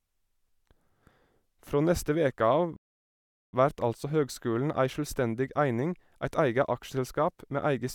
Frå neste veke av vert altså høgskulen ei sjølvstendig eining, eit eige aksjeselskap med eige